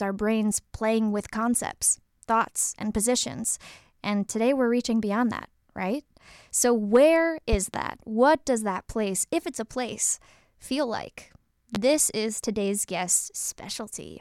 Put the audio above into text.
our brains playing with concepts, thoughts, and positions. And today we're reaching beyond that, right? So, where is that? What does that place, if it's a place, feel like? This is today's guest's specialty.